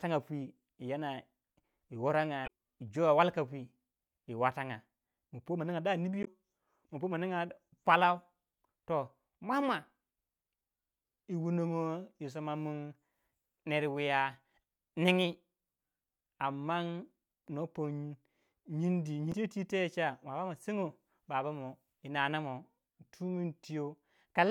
yimatoni yi woronga yi jor walka yi watonga ma puwei maning da nibyo ma nanga pwalou mmwamwa yiwu nongo yi suma mun ner wuya ningi amman no pong nyindi. nyindi tey twi teye cha baba mon yin mana moh tunmi in tuyo ka